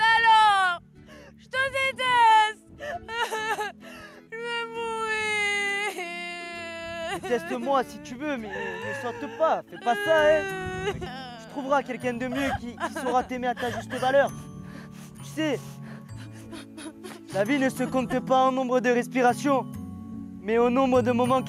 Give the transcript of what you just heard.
Alors, Je te déteste Je vais mourir Déteste-moi si tu veux, mais ne sorte pas Fais pas ça, hein Tu trouveras quelqu'un de mieux qui saura t'aimer à ta juste valeur. Tu sais, la vie ne se compte pas en nombre de respirations, mais au nombre de moments qui